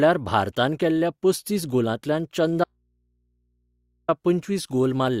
भारतान केल्ल्या पसतीस गॉलांतल्यान चंदान पंचवीस गोल मारल्यात.